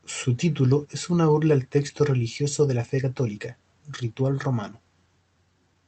Su título es una burla al texto religioso de la fe católica, Ritual Romano.